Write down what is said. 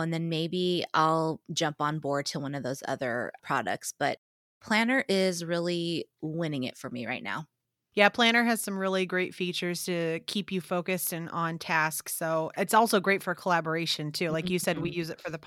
and then maybe I'll jump on board to one of those other products. But Planner is really winning it for me right now. Yeah, Planner has some really great features to keep you focused and on task. So it's also great for collaboration too. Like you said, we mm-hmm. use it for the